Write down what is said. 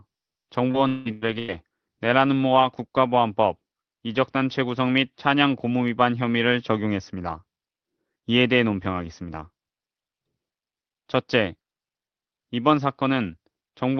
정보원은 이들에게 내란 음모와 국가보안법, 이적단체 구성 및 찬양 고무 위반 혐의를 적용했습니다. 이에 대해 논평하겠습니다. 첫째, 이번 사건은 정보원이